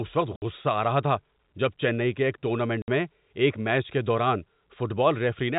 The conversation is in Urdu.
اس وقت غصہ آ رہا تھا جب چنئی کے ایک ٹورنامنٹ میں ایک میچ کے دوران فٹ بال ریفری نے